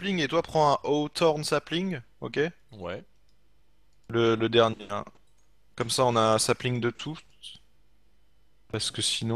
et toi prends un Hawthorn Sapling, ok Ouais. Le, dernier. Hein. Comme ça, on a un Sapling de tout. Parce que sinon.